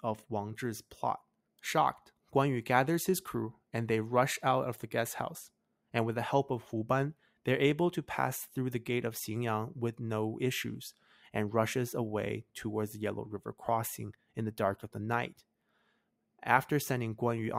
of Wang Zhi's plot. Shocked, Guan Yu gathers his crew and they rush out of the guest house. And with the help of Hu Ban, they're able to pass through the gate of Xingyang with no issues and rushes away towards the Yellow River crossing in the dark of the night. After sending Guan Yu